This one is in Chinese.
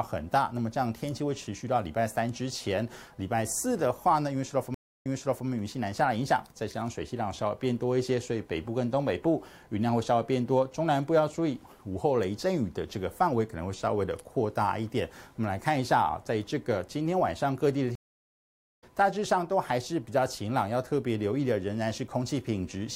很大。那么这样天气会持续到礼拜三之前，礼。百四的话呢，因为受到封面云系南下的影响，再加上水系量稍微变多一些，所以北部跟东北部雨量会稍微变多，中南部要注意。午后雷阵雨的这个范围可能会稍微的扩大一点，我们来看一下啊，在这个今天晚上各地的天大致上都还是比较晴朗，要特别留意的仍然是空气品质，